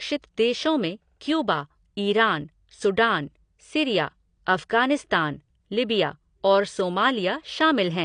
लक्षित देशों में Cuba, Iran, Sudan, Syria, Afghanistan, Libya और सोमालिया शामिल